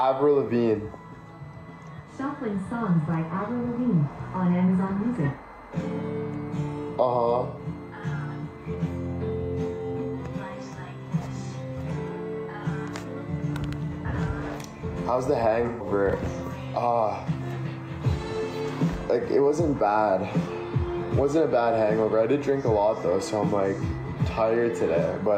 Avril Lavigne. Shuffling songs by Avril Lavigne on Amazon Music. Uh huh. How's the hangover? Ah. Uh, like, it wasn't bad. It wasn't a bad hangover. I did drink a lot though, so I'm like tired today, but